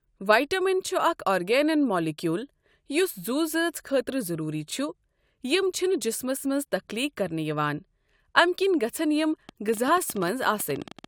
Vitamin چھُ اَکھ arginine molecule یُس زو زٲژ خٲطرٕ ضروری چھُ یِم چھِنہٕ جِسمَس مَنٛز تَخلیٖق کَرنہٕ یِوان اَمہِ کِن گَژھَن یِم غزاہس مَنٛز آسٕنؠ۔